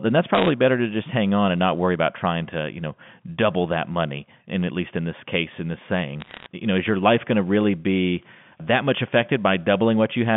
then that's probably better to just hang on and not worry about trying to you know double that money. And at least in this case, in this saying, you know, is your life going to really be that much affected by doubling what you have